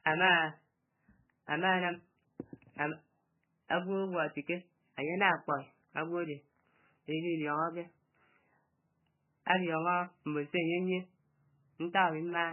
ámànàm (s) ágwò ágwò átikè ányè ána, kpòi ágwò àdè ányè idi diòngòkè. Ádiòngò mbón sè ányè niè ntàk ámi mmá